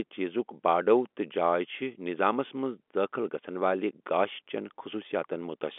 چیٖزُک باڈو٘ تہٕ جاے چھِ نِظامس منٛز دٲخٕل گَژھن والہِ گاش چیٚن خٔصوٗصِیاتن مُتٲثِر